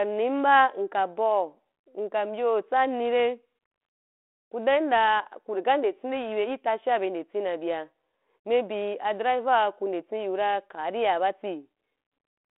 nimba, nka bau mbyu tsani re? Ku dɛn yina dan ku riga nde twen nde yi bea itasha, bea nde twen na biya “may be” a driver ku nde twen yu ra ka’a ra ba ti.